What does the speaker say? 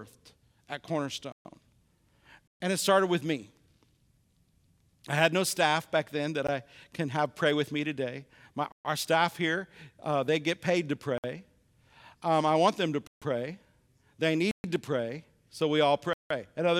birthed at Cornerstone. And it started with me. I had no staff back then that I can have pray with me today. My, our staff here, uh, they get paid to pray. Um, I want them to pray. They need to pray, so we all pray, and other